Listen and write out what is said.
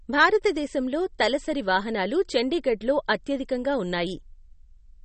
భారతదేశంలో తలసరి వాహనాలు చండీగఢ్లో అత్యధికంగా ఉన్నాయి.